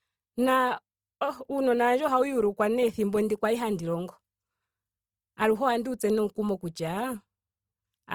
Naa oh uunona wandje ohawu yuulukwa nee ethimbo ndi kwali handi longo. Aluhe ohandi wu tsu nee omukumo kutya